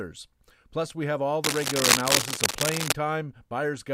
others. Plus, we have all the regular analysis of playing time, buyer's